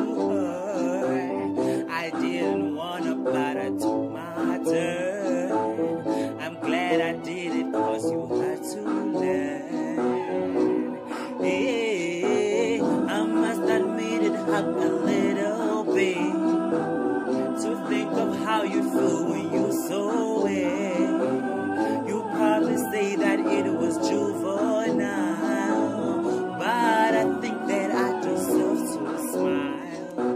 her, I didn't wanna, but I took my turn glad I did it, cause you had to learn. Hey, I must admit it hurt a little bit to think of how you feel when you saw it. You probably say that it was true.